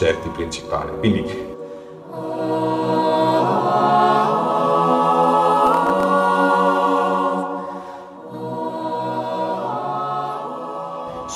concerti principali. Quindi